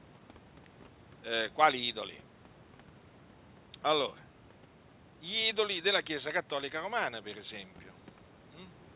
Eh, quali idoli? Allora, gli idoli della Chiesa Cattolica Romana, per esempio. Mm?